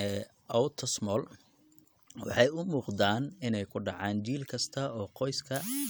ee autosomal waxay u muuqdaan inay ku dhacaan jiil kasta oo qoyska